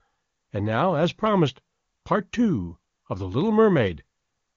And now, as promised, Part 2 of The Little Mermaid